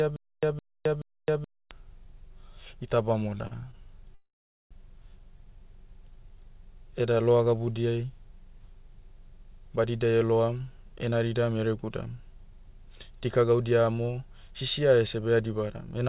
ita bamoda. Eda loa gabudiai, badidai eloam, enaridam eregudam. Dika gaudia amo, sisia ese beha dibadam ena